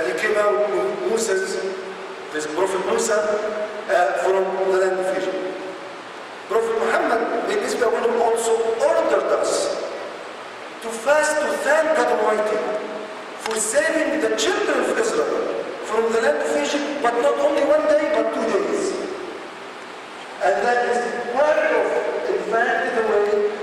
they came out with Moses, this prophet Musa, uh, from the land of Egypt. Prophet Muhammad, may peace be upon him, also ordered us to fast to thank God Almighty for saving the children of Israel from the land of Egypt, but not only one day, but two days. And that is part of, in fact, the way